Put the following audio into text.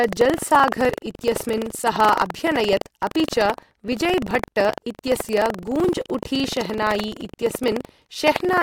जल्साघर् इत्यस्मिन् सः अभ्यनयत् अपि च विजय् भट्ट् इत्यस्य गूंज उठी शहनाई इत्यस्मिन् शेह्नायी